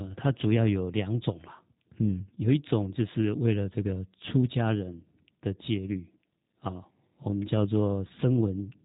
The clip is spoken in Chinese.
呃，它主要有两种啦。嗯，有一种就是为了这个出家人的戒律啊，我们叫做声闻